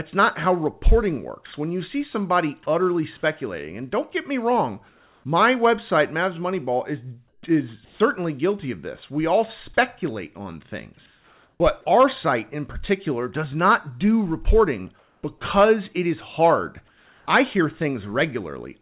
That's not how reporting works. When you see somebody utterly speculating, and don't get me wrong, my website, Mavs Moneyball, is is certainly guilty of this. We all speculate on things. But our site in particular does not do reporting because it is hard. I hear things regularly.